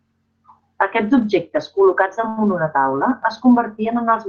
Aquests objectes, col·locats damunt una taula, es convertien en els